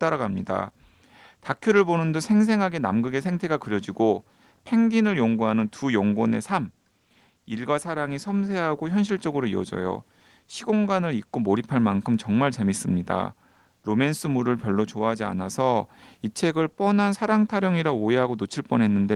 치달아갑니다. 다큐를 보는 듯 생생하게 남극의 생태가 그려지고 펭귄을 연구하는 두연구의 삶, 일과 사랑이 섬세하고 현실적으로 이어져요. 시공간을 잊고 몰입할 만큼 정말 재밌습니다. 로맨스물을 별로 좋아하지 않아서 이 책을 뻔한 사랑 타령이라 오해하고 놓칠 뻔했는데